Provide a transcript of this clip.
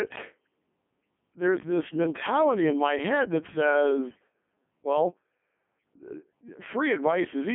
it, there's this mentality in my head that says, well, free advice is